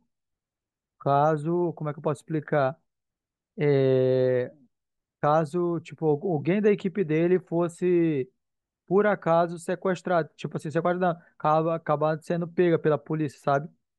caso, como é que eu posso explicar? É, caso, tipo, al- alguém da equipe dele fosse, por acaso, sequestrado. Tipo assim, sequestrado, acaba, acabar sendo pega pela polícia, sabe?